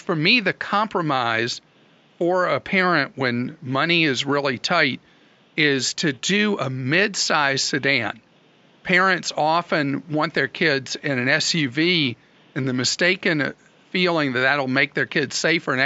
for me, the compromise for a parent when money is really tight is to do a mid sized sedan. Parents often want their kids in an SUV, and the mistaken feeling that that'll make their kids safer and